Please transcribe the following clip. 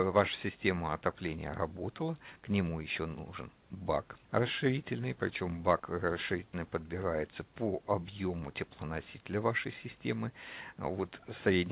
ваша система отопления работала, к нему еще нужен бак расширительный, причем бак расширительный подбирается по объему теплоносителя вашей системы. Вот средняя